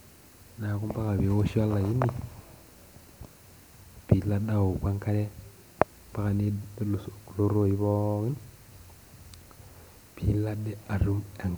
neeku mpaka pee eoshi olaini pilo ade aoju enkare, mpaka nelus kulo tooi pookin pee ilo ade atum